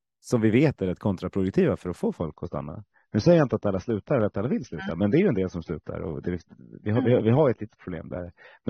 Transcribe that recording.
som vi vet är rätt kontraproduktiva för att få folk att stanna. Nu säger jag inte att alla slutar eller att alla vill sluta, mm. men det är ju en del som slutar och det, liksom, vi, har, vi, har, mm. vi har ett litet problem där.